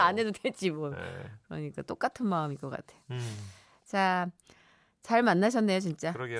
일안 해도 되지 뭐. 예. 그러니까 똑같은 마음인것 같아. 음. 자. 잘 만나셨네요, 진짜. 그러게요.